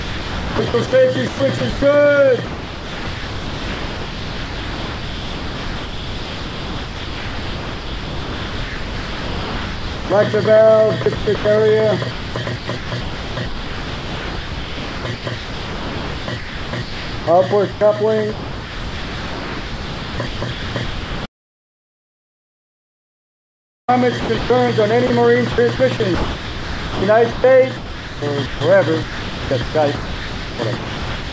go. Neutral safety switch is good. Lecture valve, dipstick area. Upward coupling. comments, or concerns on any marine transmission in the United States or wherever, that's Skype, whatever,